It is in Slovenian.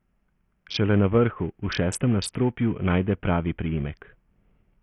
Šele na vrhu, v šestem nadstropju, najde pravi priimek.